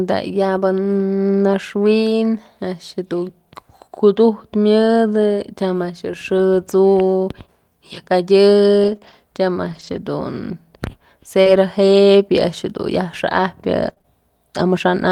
da yaba nxwin kudujtë myëde tyam a'ax je'e xë t'su yak jadyë tyam a'ax jedun cera jebyë yë a'ax dun yaj xa'ajpyë amaxan